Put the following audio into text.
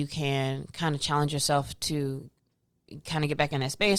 can kind of challenge yourself to kind of get back in that space